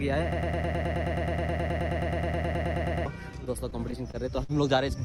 गया है हूँ दोस्तों कंपटीशन कर रहे हैं तो हम लोग जा रहे हैं इस